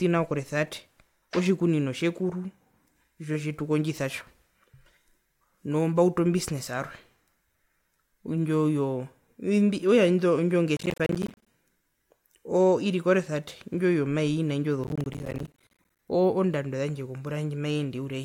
nao koresevate otjikunino tjekuru itjo tjitukondjisa tjo noo mbautu o busness yarwe indjo yo yo okutja indjo ngetjeva ndji oo iri koresevate indjo mai naindji yozohunguriva nai oo ndando yandje kombura ndjimaiyende uriri